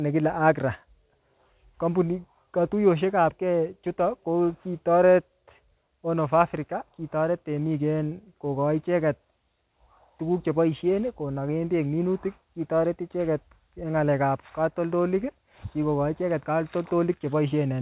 ne kile Agra. Katuyoshekapke chuton, ko kitoret Horn of Africa, kitoret temik en kokochin icheket tuguk che boisien konaken beek minutik. Kitoret icheket en ng'alekap katoltolik. Kikokochi icheket katoltolik che boisien en